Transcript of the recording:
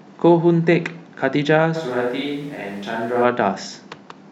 Koh Hoon Teck Khatijah Surattee and Chandra Das